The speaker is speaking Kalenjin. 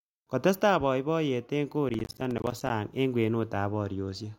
Kotestai boiboiyet eng koristo nebo sang eng kwenutab boriosiek